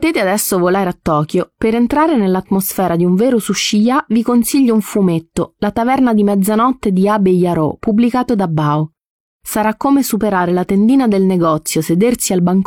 potete adesso volare a Tokyo, per entrare nell'atmosfera di un vero sushiya vi consiglio un fumetto, La taverna di mezzanotte di Abe Yaro, pubblicato da Bao. Sarà come superare la tendina del negozio, sedersi al